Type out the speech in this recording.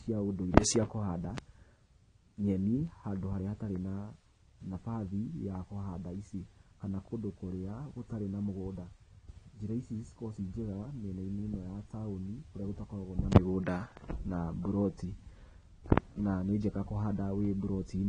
cia ũndũire cia kũhanda nyeni handũ harĩa hatarĩ nafasi ya kũhanda ici kana kũndũ kũria gũtarĩ na mũgũnda. Njĩra ici cikoragwo ĩĩ njega mĩena-inĩ ĩno ya taũni kũrĩa gũkoragwo gũtarĩ na mĩgũnda na mburoti, na nĩ njega kũhanda wĩ mburoti-inĩ.